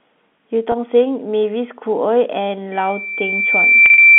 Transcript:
Eu Tong Sen Mavis Khoo Oei and Lau Teng Chuan